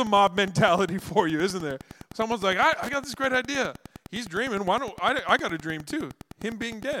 mob mentality for you, isn't there? Someone's like, I, I got this great idea. He's dreaming. Why don't I, I got a dream too? Him being dead.